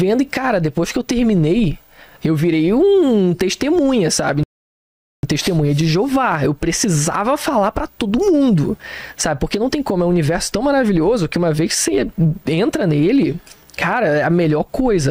vendo. E, cara, depois que eu terminei, eu virei um testemunha, sabe? Um testemunha de Jeová. Eu precisava falar para todo mundo, sabe? Porque não tem como. É um universo tão maravilhoso que uma vez que você entra nele, cara, é a melhor coisa.